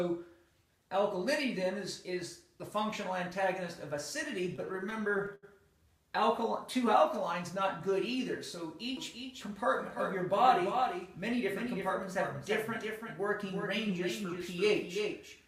alkalinity then is, is the functional antagonist of acidity, but remember Alkali two alkaline's not good either. So each compartment of your body, many different compartments have different working ranges for pH. Your